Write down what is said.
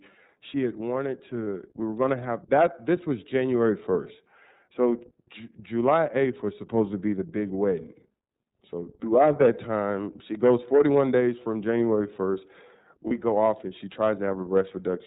She had wanted to. We were going to have that. This was January first, so J- July eighth was supposed to be the big wedding. So throughout that time, she goes 41 days from January 1st. We go off and she tries to have a breast reduction